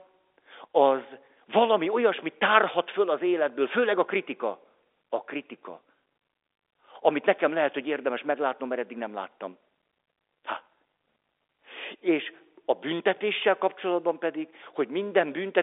az valami olyasmi tárhat föl az életből, főleg a kritika. A kritika. Amit nekem lehet, hogy érdemes meglátnom, mert eddig nem láttam. Ha. És a büntetéssel kapcsolatban pedig, hogy minden büntetés,